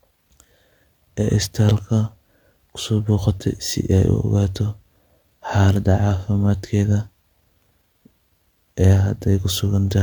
ee istaalka, kusoboqatee sii ee u ogato xalada cafimatketxa, ee hada ee kusugantaxay.